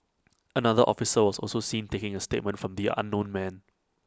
another officer was also seen taking A statement from the unknown man